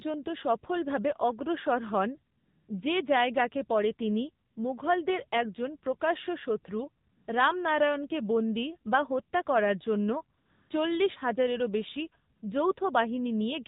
পর্যন্ত সফলভাবে অগ্রসর হন, যে জায়গাকে পরে তিনি মুঘলদের একজন প্রকাশ্য শত্রু, রামনারায়ণকে বন্দী বা হত্যা করার জন্য চল্লিশ হাজারেরও বেশি যৌথ বাহিনী নিয়ে